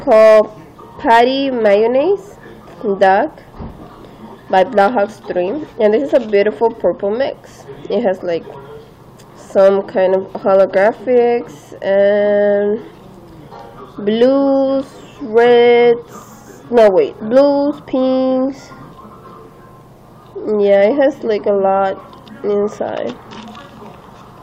called Patti Mayonnaise Doug by Blahox3 and this is a beautiful purple mix it has like some kind of holographics and blues reds, no wait, blues, pinks. Yeah, it has like a lot inside.